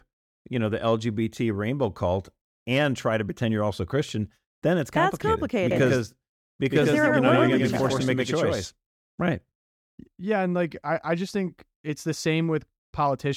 you know, the LGBT rainbow cult and try to pretend you're also Christian, then it's complicated. That's complicated because because you know you're going to be forced other. to make a choice. Right. Yeah, and like I, I just think it's the same with politicians,